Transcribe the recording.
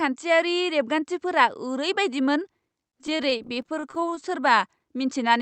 रांखान्थियारि रेबगान्थिफोरा ओरैबायदिमोन, जेरै बेफोरखौ सोरबा मिन्थिनानैसो